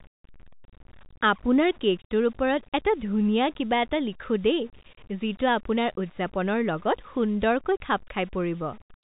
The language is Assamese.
আপোনাৰ কে'কটোৰ ওপৰত এটা ধুনীয়া কিবা এটা লিখোঁ দেই, যিটো আপোনাৰ উদযাপনৰ লগত সুন্দৰকৈ খাপ খাই পৰিব।